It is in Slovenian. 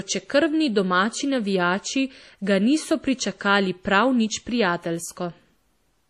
Vročekrvni domači navijači ga niso pričakali prav nič prijateljsko.